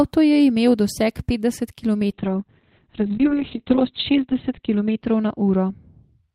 Avto je imel doseg petdeset kilometrov, razvil je hitrost šestdeset kilometrov na uro.